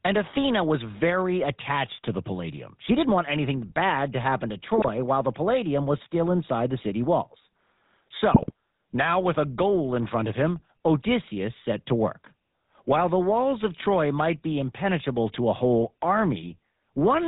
And Athena was very attached to the Palladium. She didn't want anything bad to happen to Troy while the Palladium was still inside the city walls. So, now with a goal in front of him, Odysseus set to work. While the walls of Troy might be impenetrable to a whole army, one